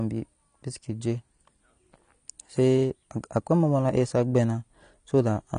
bibi seke je awoi ambowbow nɔ sa gbena sadat